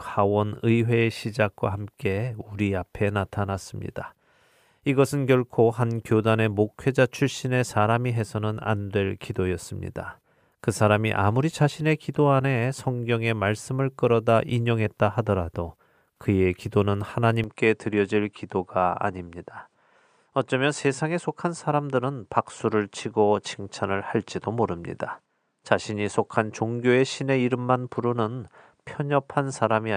하원 의회의 시작과 함께 우리 앞에 나타났습니다. 이것은 결코 한 교단의 목회자 출신의 사람이 해서는 안 될 기도였습니다. 그 사람이 아무리 자신의 기도 안에 성경의 말씀을 끌어다 인용했다 하더라도 그의 기도는 하나님께 드려질 기도가 아닙니다. 어쩌면 세상에 속한 사람들은 박수를 치고 칭찬을 할지도 모릅니다. 자신이 속한 종교의 신의 이름만 부르는 편협한 사람이